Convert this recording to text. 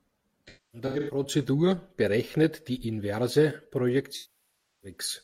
Die andere Prozedur berechnet die inverse Projektionsmatrix.